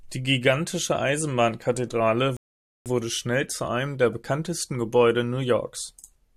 Die gigantische Eisenbahn-Kathedrale wurde schnell zu einem der bekanntesten Gebäude New Yorks.